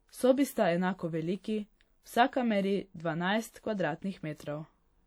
Sobi sta enako veliki, vsaka meri dvanajst kvadratnih metrov.